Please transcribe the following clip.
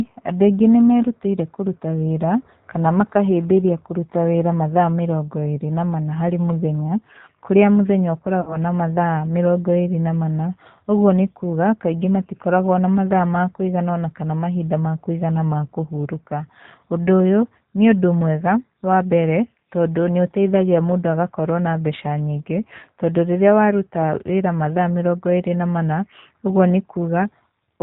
andũ aingĩ nĩ merutĩire kũruta wĩra, kana makahĩmbĩria kũruta wĩra mathaa mĩrongo ĩrĩ na mana harĩ mũthenya, kũrĩa mũthenya ũkoragwo na mathaa mĩrongo ĩĩrĩ na mana, ũguo nĩ kuuga, kaingĩ matikoragwo na mathaa ma kũigana ona kana mahinda ma kũigana ma kũhurũka. Ũndũ ũyũ, nĩ ũndũ mwega wa mbere, tondũ nĩ ũteithagia mũndũ agakorwo na mbeca nyingĩ, tondũ rĩrĩa waruta wĩra mathaa mĩrongo ĩrĩ na mana, ũguo nĩ kuuga,